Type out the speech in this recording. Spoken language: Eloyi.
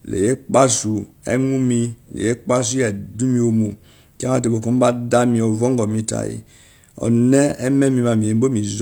la yi ekpasu engyorme leyi ekpasu iyi eduma ewomo iye bokur mbadame ovo guo matai ememi teutei meyenbo me